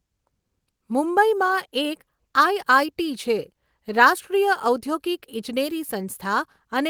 મુંબઈમાં એક આઈઆઈટી છે, રાષ્ટ્રીય ઔદ્યોગિક ઈજનેરી સંસ્થા અને